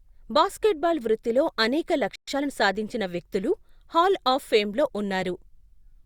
Basketball వృత్తిలో అనేక లక్ష్యాలను సాధించిన వ్యక్తులు హాల్ ఆఫ్ ఫేమ్లో ఉన్నారు.